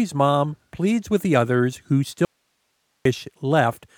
mom pleads with the others who still wish left